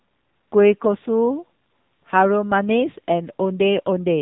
Kueh Kosui Harum Manis and Ondeh Ondeh